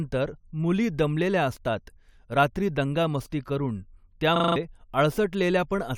मुलीं दमलेल्या असतात रात्री दंगामस्तीकरून त्यामुळे आळसटलेल्यापण